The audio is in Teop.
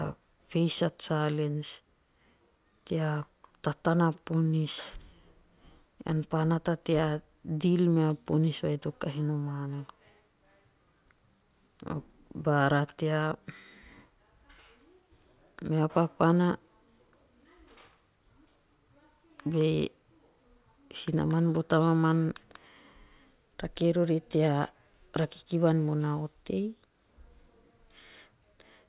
'face a challenge'. tea tatana ponia. ean pa nata tea' deal' mea ponis vai to kahi nomaa nana. Baara tea meha papana be sinaman bo tamaman rake rori tea rake kivuan bona otei.